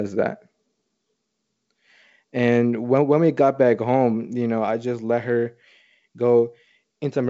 as that. And when, when we got back home, you know, I just let her go into my